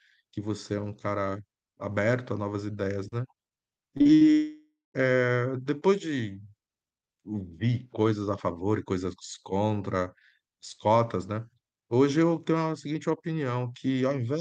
que você é um cara aberto a novas ideias, né? E é, depois de vi coisas a favor e coisas contra, as cotas, né? Hoje eu tenho a seguinte opinião, que ao invés